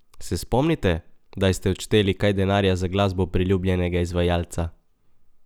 Se spomnite, kdaj ste odšteli kaj denarja za glasbo priljubljenega izvajalca?